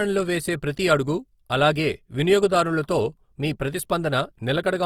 వేసే ప్రతీ అడుగు అలాగే వినియోగదారులతో మీ ప్రతిస్పందన నిలకడగా